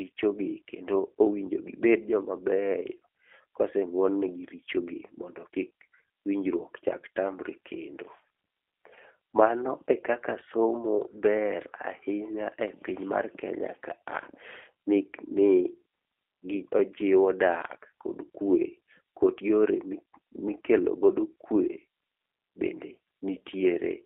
richo kendo owinjo gibed joma beyo kose ng'uon ne gi richo gi mondo kik winjruok chak tamre kendo, mano e kaka somo ber ahinya e piny mar kenya ka a ni ojiwo dak gi kue kod yore mikelo kodo kue bende nitiere